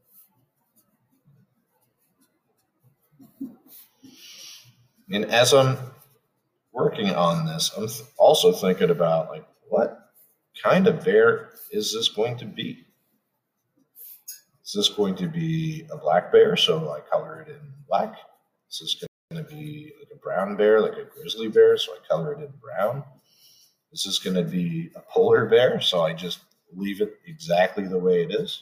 And as I'm working on this, I'm th- also thinking about like what kind of bear is this going to be? Is this going to be a black bear? So I color it in black. This is going to be like a brown bear, like a grizzly bear, so I color it in brown. This is going to be a polar bear, so I just leave it exactly the way it is.